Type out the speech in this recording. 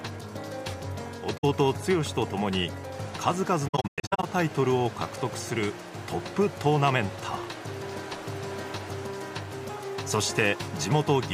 弟剛と共に数々のメジャータイトルを獲得するトップトーナメンターそして地元岐